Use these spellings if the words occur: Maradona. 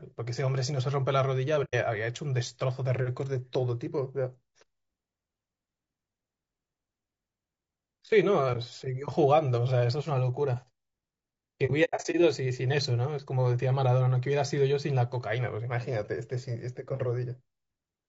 Porque ese hombre si no se rompe la rodilla habría, habría hecho un destrozo de récords de todo tipo. o sea. Sí, no, siguió jugando, o sea, eso es una locura. que hubiera sido si, sin eso, ¿no? Es como decía Maradona, ¿no? Que hubiera sido yo sin la cocaína, pues imagínate, este, sin- este con rodillas.